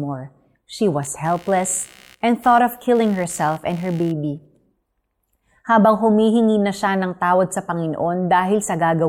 anymore. She was helpless and thought of killing herself and her baby. Habang humihingi na siya ng tawad sa Panginoon dahil sa gagawin